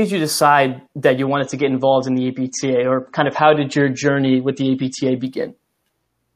you decide that you wanted to get involved in the APTA, or kind of how did your journey with the APTA begin?